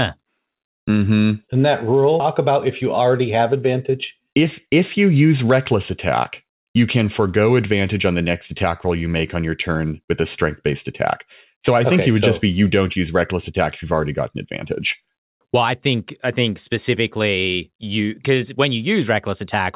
Mm-hmm. And that rule talk about if you already have advantage? If if you use reckless attack, you can forego advantage on the next attack roll you make on your turn with a strength based attack. So I think okay, it would so just be you don't use reckless attack if you've already got an advantage. Well, I think I think specifically you because when you use reckless attack,